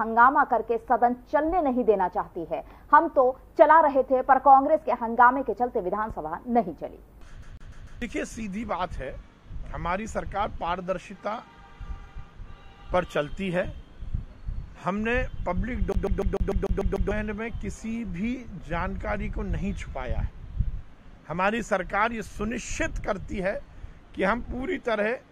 हंगामा करके सदन चलने नहीं देना चाहती है हम तो चला रहे थे पर कांग्रेस के हंगामे के चलते विधानसभा नहीं चली देखिए सीधी बात है हमारी सरकार पारदर्शिता पर चलती है हमने पब्लिक डोमेन में किसी भी जानकारी को नहीं छुपाया है हमारी सरकार ये सुनिश्चित करती है कि हम पूरी तरह